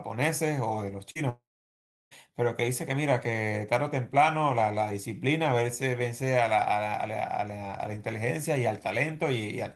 japoneses o de los chinos, pero que dice que, mira, que tarde o temprano la, la disciplina vence, vence a la, a la, a la, a la- a la inteligencia y al talento y, y a